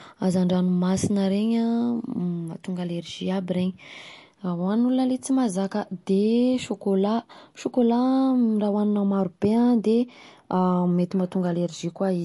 hazandranomasina reny an, mahatonga alerzia aby reny ho an'ny olona le tsy mahazaka, de sokola, sokola raha hohanina marobe de mety mahatonga alerzia koa